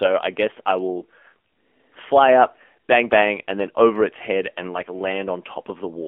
So I guess I will fly up, bang, bang, and then over its head and like land on top of the wall